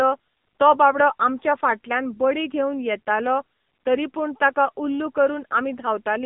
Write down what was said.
तो बाबडो आमच्या फाटल्यान बडी घेवन येतालो तरी पूण ताका उल्लू करून आमी धांवताली